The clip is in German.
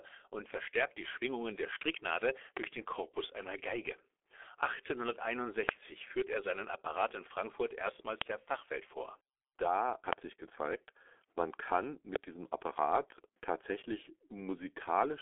und verstärkt die Schwingungen der Stricknadel durch den Korpus einer Geige. 1861 führt er seinen Apparat in Frankfurt erstmals der Fachwelt vor. Da hat sich gezeigt, man kann mit diesem Apparat tatsächlich musikalische